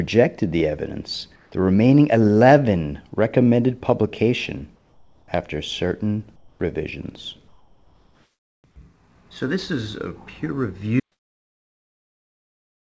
rejected the evidence, the remaining 11 recommended publication after certain revisions. So this is a peer-reviewed